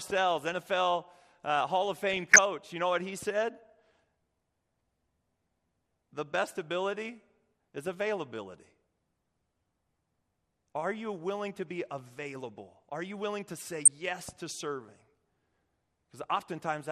Parcells, NFL uh, Hall of Fame coach. You know what he said? The best ability is availability. Are you willing to be available? Are you willing to say yes to serving? Because oftentimes